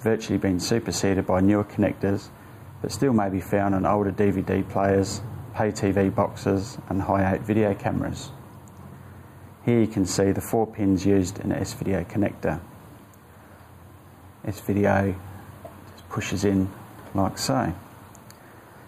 virtually been superseded by newer connectors but still may be found on older DVD players, pay TV boxes and Hi8 video cameras. Here you can see the four pins used in an S-Video connector. S-Video just pushes in like so.